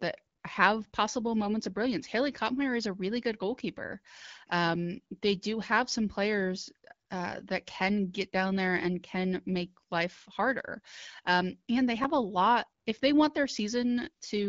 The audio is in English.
that have possible moments of brilliance. Haley Kopmeyer is a really good goalkeeper. Mm-hmm. Um, they do have some players uh, that can get down there and can make life harder. Um, and they have a lot. If they want their season to